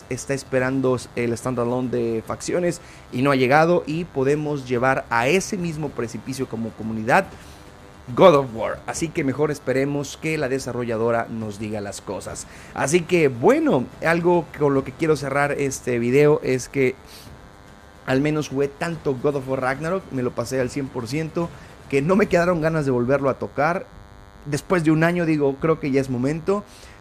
está esperando el standalone de facciones y no ha llegado y podemos llevar a ese mismo precipicio como comunidad. God of War. Así que mejor esperemos que la desarrolladora nos diga las cosas. Así que bueno, algo con lo que quiero cerrar este video es que al menos jugué tanto God of War Ragnarok, me lo pasé al 100%, que no me quedaron ganas de volverlo a tocar. Después de un año digo, creo que ya es momento.